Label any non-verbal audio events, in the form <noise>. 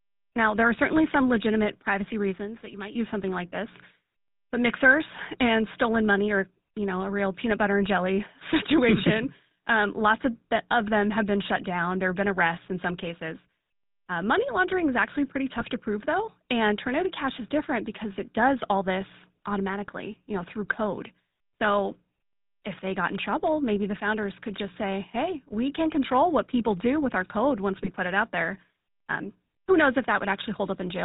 Now, there are certainly some legitimate privacy reasons that you might use something like this, but mixers and stolen money are you know, a real peanut butter and jelly <laughs> situation. <laughs> um, lots of, be- of them have been shut down. There have been arrests in some cases. Uh, money laundering is actually pretty tough to prove, though. And Tornado Cash is different because it does all this automatically, you know, through code. So if they got in trouble, maybe the founders could just say, hey, we can control what people do with our code once we put it out there. Um, who knows if that would actually hold up in jail,